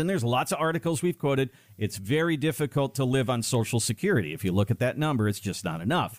and there's lots of articles we've quoted, it's very difficult to live on Social Security. If you look at that number, it's just not enough.